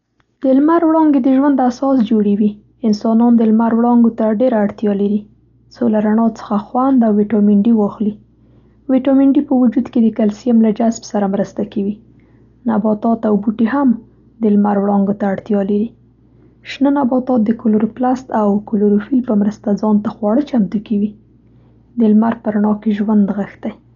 د لمر وړاندې د ژوند اساس جوړوي. انسانان د لمر وړانګو ته ډېره اړتیا لري څو له رڼا څخه خوند او ویټامین ډي واخلي. ویټامین ډي په وجود کې د کلسیم له جذب سره مرسته کوي. نباتات او بوټي هم د لمر وړانګو ته اړتیا لري. شنه نباتات د کلوروپلاست او کلوروفیل په مرسته ځان ته خواړه چمتو کوي. د لمر په رڼا کې ژوند نغښتی.